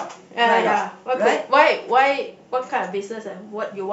ya ya ya what could why why what kind of business and what you want